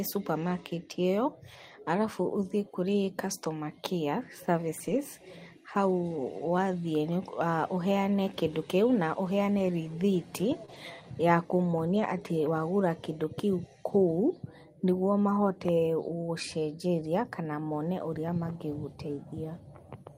supermarket ĩyo, arabu ũthiĩ kurĩ customer care services, hau wathiĩ ũheane kĩndũ kĩu, na ũheane rithiti ya kũmonia atĩ wagũra kĩndũ kĩu kũu nĩguo mahote gũgũcenjeria kana moone ũrĩa mangĩgũteithia.